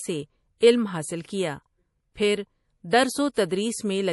حاصل کیا، پھردرس وتدریس میں